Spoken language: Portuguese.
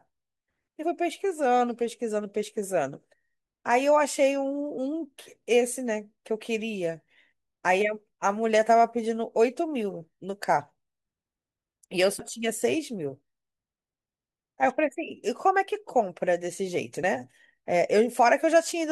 e fui pesquisando, pesquisando, pesquisando. Aí eu achei um, um que- esse, né, que eu queria. Aí a, a mulher tava pedindo oito mil no carro e eu só tinha seis mil. Aí eu falei assim, e como é que compra desse jeito, né? É, eu, fora que eu já tinha